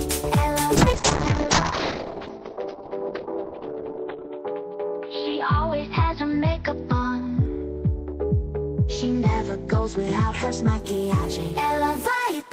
makeup on She never goes without her maquillage Ela vai